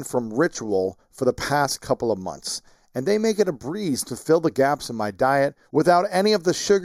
from Ritual for the past couple of months. And they make it a breeze to fill the gaps in my diet without any of the